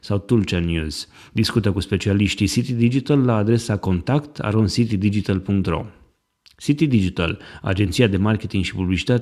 sau Tulcea News. Discută cu specialiștii City Digital la adresa contact City Digital, agenția de marketing și publicitate